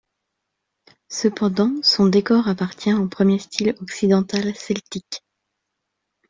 Cependant, son décor appartient au Premier style occidental celtique.